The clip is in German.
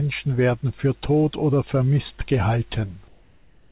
Menschen werden für tot oder vermisst gehalten.